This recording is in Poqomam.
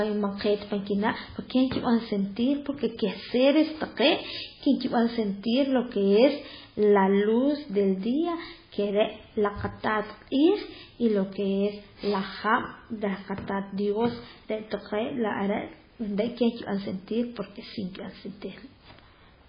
man qee ta pan kinaa' kieh nkib'an sentir porke kieh seres taqee' ke nkib'an sentir lo ke es la luz del dia ke re' la qataat q'iij y lo ke es la hab' reh qatat dios re' taqee' la are' re' kieh nkib'an sentir porke si nkib'an sentir